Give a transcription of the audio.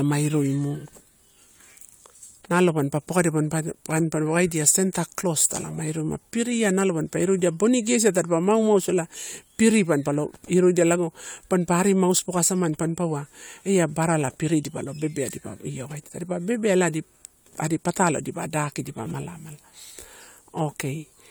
waidia na santa cols talama irudia, piria nalo mampa iruidia. Bonigesi tadadiap maumausu ela piri panpa lo iruida, pampa ari musu poka isamani, pampaua eia baralo piri dipa lo bebea dipa iowaidia, tadipa bebea adi patalo dipa daki dipa malama. Okay